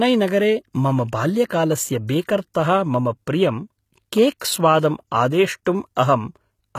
चेन्नैनगरे मम बाल्यकालस्य बेकर्तः मम प्रियं केक् स्वादम् आदेष्टुम् अहम्